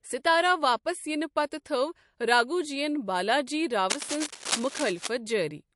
ستارہ واپس یِنہٕ پتہٕ تھٔو راگھوجی ین بالاجی راو سٕنز مُخٲلفت جٲری۔